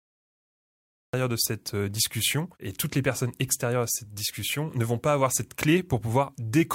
l'intérieur de cette euh, discussion et toutes les personnes extérieures à cette discussion ne vont pas avoir cette clé pour pouvoir